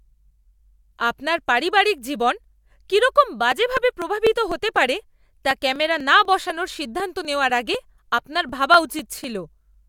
আপনার পারিবারিক জীবন কিরকম বাজেভাবে প্রভাবিত হতে পারে তা ক্যামেরা না বসানোর সিদ্ধান্ত নেওয়ার আগে আপনার ভাবা উচিত ছিল।